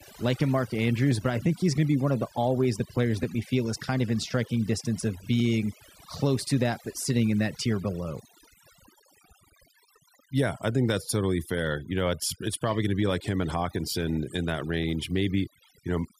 like a Mark Andrews, but I think he's going to be one of the always the players that we feel is kind of in striking distance of being close to that, but sitting in that tier below. Yeah, I think that's totally fair. You know, it's it's probably going to be like him and Hockenson in that range. Maybe you know,